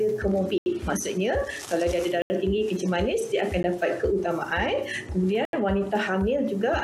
comorbid maksudnya kalau dia ada darah tinggi kecemasan menulis dia akan dapat keutamaan kemudian wanita hamil juga